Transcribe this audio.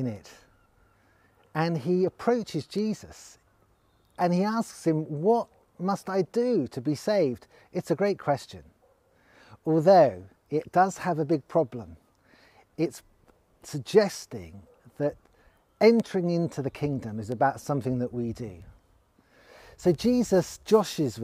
it, and he approaches Jesus and he asks him, What must I do to be saved? It's a great question. Although it does have a big problem, it's suggesting that entering into the kingdom is about something that we do. So Jesus joshes